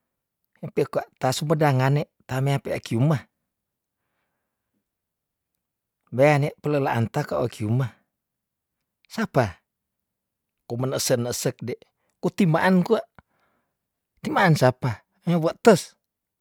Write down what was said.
impe kwa tase beda ngane tamea pea kiuma, beane pelela anta keo kiuma, sapa, kumele sene sekde utimaan kwa, timaan sapa niwa tes